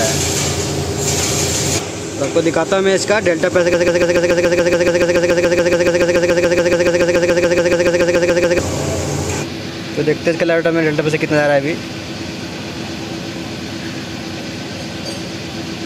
है तो आपको दिखाता हूँ मैं इसका डेल्टा पैसे का तो देखते हैं इसका लाइट में डेल्टा पैसे कितना जा रहा है अभी